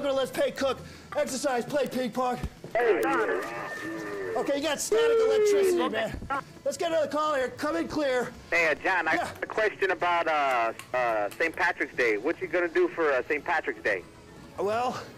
to Let's Pay Cook. Exercise, play ping pong. Okay, you got static electricity, man. Let's get another call here. Come in clear. Hey, uh, John, I yeah. a question about uh, uh, St. Patrick's Day. What you going to do for uh, St. Patrick's Day? Well...